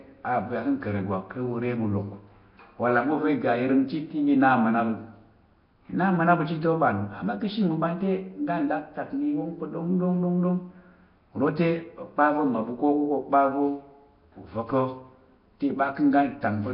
na uya kə kar igwak tə bu lok. Walang vo uro iga iring cit tə iba ina aməman, ina aməman abu cit tə oban. Amma kə shə nbəban tə nga daktak na iwong kə dongdongdong nro tə okpa vo ng mabu kə, ko okpa vo uza ko tə iba ka ng ga tang po